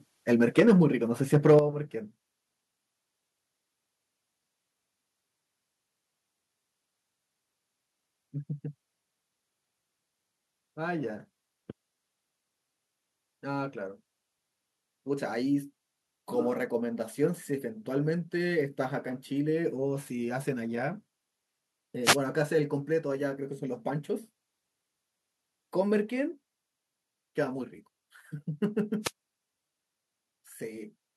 El merquén es muy rico, no sé si has probado merquén. Ah, ya. Ah, claro. Pucha, ahí como recomendación, si eventualmente estás acá en Chile o si hacen allá, eh, bueno, acá hace el completo, allá creo que son los panchos, con merquén queda muy rico. Sí,